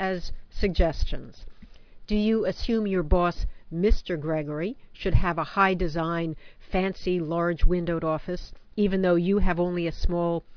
as suggestions? Do you assume your boss, Mr. Gregory, should have a high design, fancy large windowed office, even though you have only a small